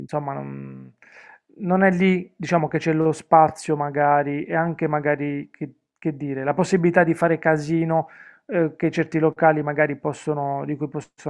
insomma non, non è lì, diciamo che c'è lo spazio magari e anche magari che, che dire, la possibilità di fare casino eh, che certi locali magari possono, di cui possono